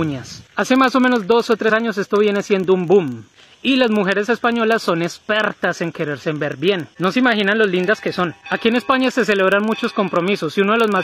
uñas. Hace más o menos dos o tres años esto viene siendo un boom. Y las mujeres españolas son expertas en quererse ver bien. No se imaginan lo lindas que son. Aquí en España se celebran muchos compromisos y uno de los más